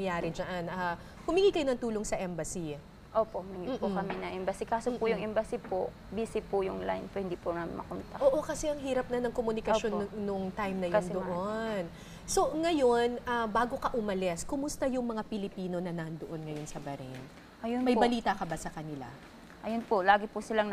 nangyari dyan? Uh, humingi kayo ng tulong sa embassy? Opo, humingi mm -mm. kami na embassy. Kaso mm -mm. po yung embassy po, busy po yung line po, hindi po namin makontak. Oo, kasi ang hirap na ng komunikasyon Opo. nung time na yun kasi doon. Man. So ngayon, uh, bago ka umalis, kumusta yung mga Pilipino na nandoon ngayon sa Bahrain? Ayun May po. balita ka ba sa kanila? Ayun po, lagi po silang